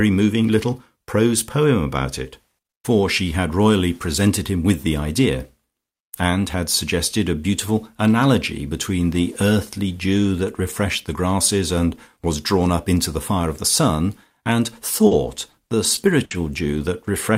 moving little prose poem about it, for she had royally presented him with the idea, and had suggested a beautiful analogy between the earthly dew that refreshed the grasses and was drawn up into the fire of the sun, and thought, the spiritual dew that refreshed